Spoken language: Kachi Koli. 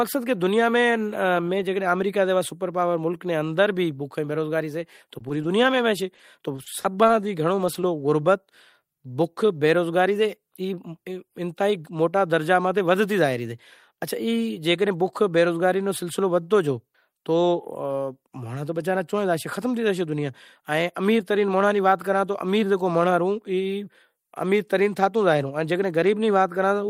مقصد کہ جے آمریکا جیوے ملک میں بکھ بیروزگاری سے تو پوری دنیا میں سے سبھاں سیں گھنڑو مسئلو غربت بکھ بیروزگاری سے ان ای بکھ بے روزگاری نو مسئلو ودھتو گیو تو مانڑاں تو وچارا شوں زاشیں ختم تھئی زاشیں، امیر ترین مانڑاں نی وات کراں تو ای امیر تریں مانڑو امیر تریں تھاتو زائے رو ائیں غریب ری وات کراں تو او